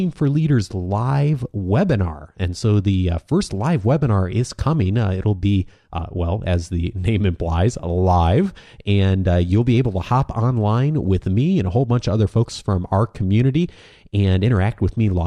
for Leaders live webinar. And so the uh, first live webinar is coming. Uh, it'll be, uh, well, as the name implies, live. And uh, you'll be able to hop online with me and a whole bunch of other folks from our community and interact with me